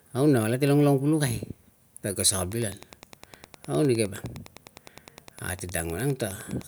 au nau alate longlong pulukai, ta kagta saka bilan, au nike vang ate dang vanang ta